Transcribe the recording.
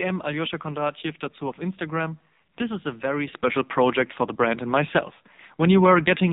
GM Alyosha Kondratiev dazu of Instagram. This is a very special project for the brand and myself. When you were getting